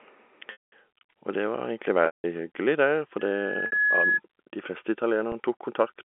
Og det var egentlig veldig hyggelig, det, fordi am de fleste italienerne tok kontakt